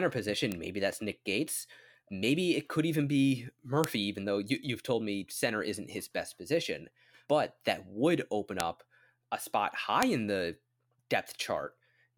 position. Maybe that's Nick Gates. Maybe it could even be Murphy, even though you, you've told me center isn't his best position. But that would open up a spot high in the depth chart,